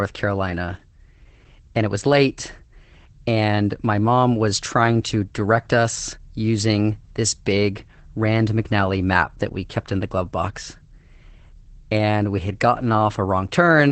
North Carolina. And it was late. And my mom was trying to direct us using this big Rand McNally map that we kept in the glove box. And we had gotten off a wrong turn.